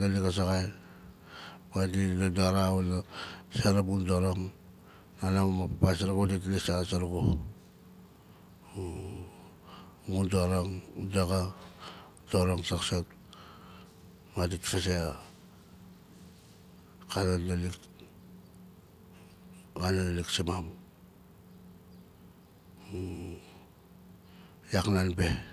naalik a zaxai madi dodora wanaa zera mun dorang nana ma papa zurugu dit lis a zurung amun dorang daxa dorang taaksat madi fazeia akana naalik akana naalik simam yak nan be